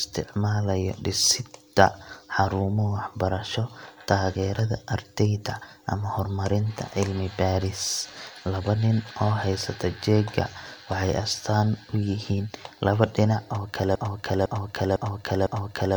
isticmaalayo dhisidda xarumo waxbarasho, taageerada ardayda, ama horumarinta cilmi-baaris. Laba nin oo haysta jeegga waxay astaan u yihiin laba dhinac oo kala jaamacadda,